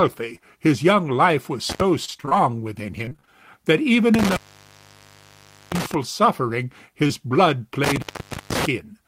healthy, his young life was so strong within him, that even suffering his blood played skin,